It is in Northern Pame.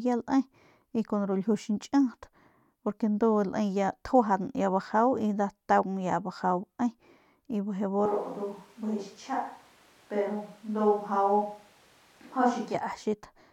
ya le y kun ru ljiu xiñchit porque ndu ya tjuajan le ya bajau y ya nda taung ya bajau bae y bijiy bu ru ndu bijiy chja pero ndu mjau xikiachat